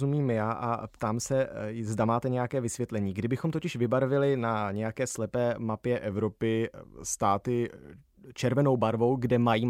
nerozumím já a ptám se, eh, zda máte nějaké vysvětlení. Kdybychom totiž vybarvili na nějaké slepé mapě Evropy eh, státy červenou barvou, kde mají